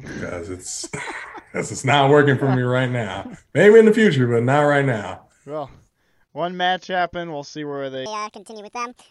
because it's because it's not working for me right now. Maybe in the future, but not right now. Well, one match happened. We'll see where they uh, continue with them.